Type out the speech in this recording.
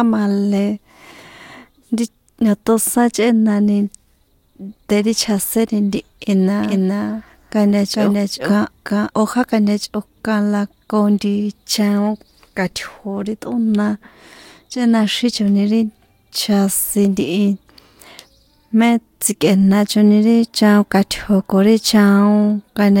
tamale nti niotosan chꞌénani de ri chjaseni ntihi na nkatachꞌokan hoja nkatachꞌokan la ko nti chjaon kaṭjo̱ ri tꞌóna chꞌénaxinchoni ri chjasin ntihi mé tsikꞌe̱nachoni ri chaon kaṭjo̱ ko ri chaon